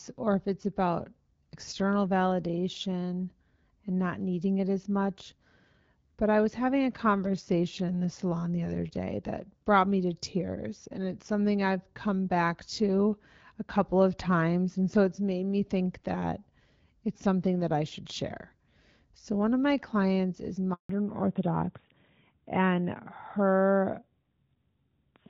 or if it's about external validation and not needing it as much. But I was having a conversation in the salon the other day that brought me to tears. And it's something I've come back to a couple of times. And so it's made me think that it's something that I should share. So, one of my clients is modern Orthodox, and her